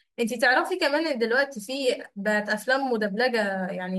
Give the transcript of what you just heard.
انتي تعرفي كمان ان دلوقتي في بقت افلام مدبلجه يعني